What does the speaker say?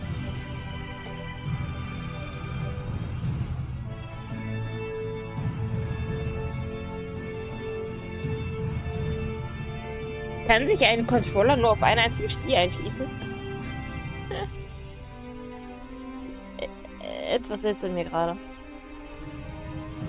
kann sich ein Controller nur auf ein einziges Spiel einschließen? Äh, etwas seltsam mir gerade.